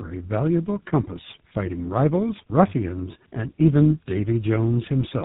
a valuable compass, fighting rivals, ruffians, and even Davy Jones himself.